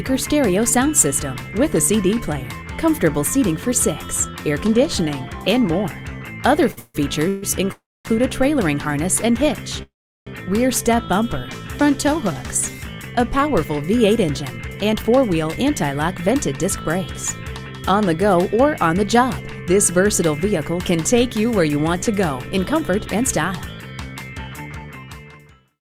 stereo sound system with a CD player, comfortable seating for six, air conditioning, and more. Other features include a trailering harness and hitch, rear step bumper, front tow hooks, a powerful V8 engine, and four-wheel anti-lock vented disc brakes. On the go or on the job, this versatile vehicle can take you where you want to go in comfort and style.